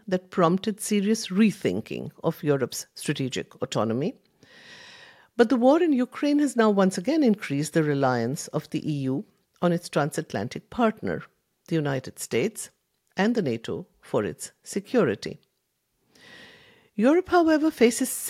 that prompted serious rethinking of Europe's strategic autonomy. But the war in Ukraine has now once again increased the reliance of the EU on its transatlantic partner, the United States, and the NATO for its security. Europe, however, faces